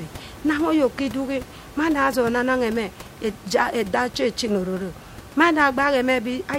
Nangho ayok khidughi. Mada asoni ananghe meh, eda cha echina ororo eh. Mada agbanghe meh bii